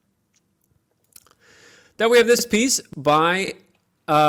Then we have this piece by,